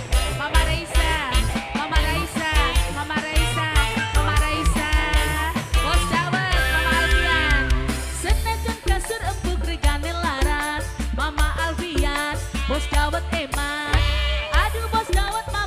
love with a